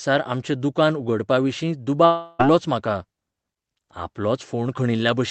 आमचें दुकान उगडपाविशीं दुबाव आशिल्लोच म्हाका. आपलोच फोंड खणिल्ल्याभशेन